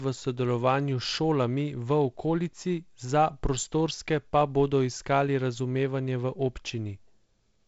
v sodelovanju s šolami v okolici, za prostorske pa bodo iskali razumevanje v občini.